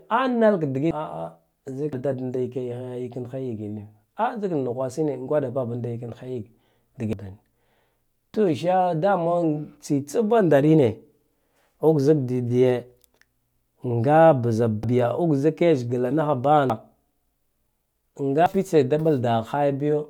aa nalaka giditita aa zika ɗadadada ndalke yakendheyigi ma aa zik nuhwase ne ngwaɗa baban da yakehdhe yage dige kwarudrama to sha dama tsitsa vandarine ukzudi diye nga bza biya ukzuke shagla niha hahatrvaha nga fitse da balgaha haya biyo